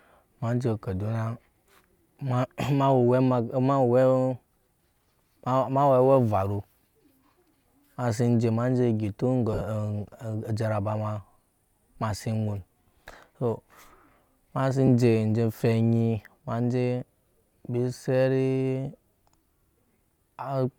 ema je kaduna ema we owe evanu ema sin je ema je enje gyɛta ojara ba ma ema sin ŋun ema si je enje ofe nyi ema enje